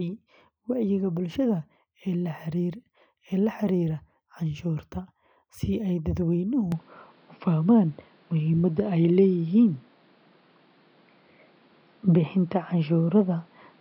wacyiga bulshada ee la xiriira canshuurta, si ay dadweynuhu u fahmaan muhiimadda ay leedahay bixinta canshuurta